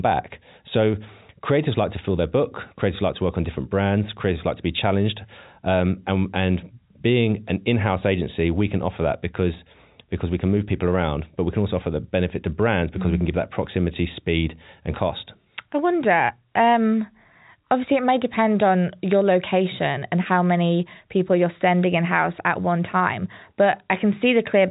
back. So creatives like to fill their book. Creatives like to work on different brands. Creatives like to be challenged. Um, and, and being an in-house agency, we can offer that because because we can move people around, but we can also offer the benefit to brands because mm-hmm. we can mm. give that proximity, speed, and cost. I wonder. Um obviously it may depend on your location and how many people you're sending in house at one time but i can see the clear